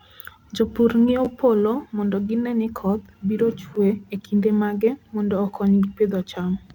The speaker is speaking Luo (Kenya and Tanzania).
Jopur ng'iyo polo mondo gine ni koth biro chue e kinde mage mondo okonygi pidho cham.